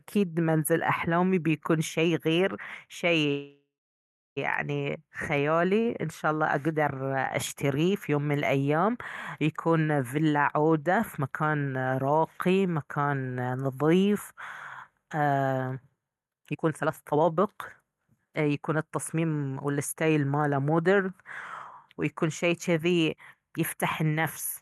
اكيد منزل احلامي بيكون شي غير شي يعني خيالي إن شاء الله اقدر اشتريه في يوم من الأيام يكون فيلا عودة في مكان راقي مكان نظيف يكون ثلاث طوابق ايه يكون التصميم الستايل ماله مودرن ويكون شي جذي يفتح النفس